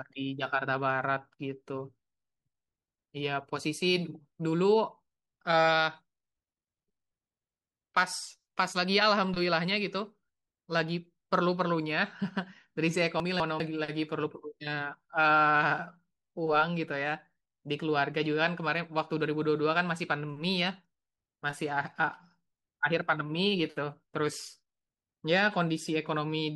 di Jakarta Barat gitu. Iya posisi d- dulu eh, pas pas lagi ya alhamdulillahnya gitu lagi perlu-perlunya dari sisi ekonomi lagi-lagi perlu-perlunya eh, uang gitu ya. Di keluarga juga kan kemarin waktu 2022 kan masih pandemi ya, masih a- a- akhir pandemi gitu. Terus ya kondisi ekonomi